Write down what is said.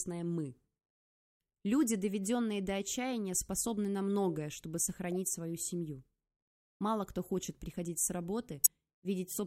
«мы». Люди, доведенные до отчаяния, способны на многое, чтобы сохранить свою семью. Мало кто хочет приходить с работы, видеть